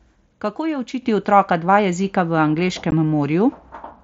Kako je učiti otroka dva jezika v angleškem morju?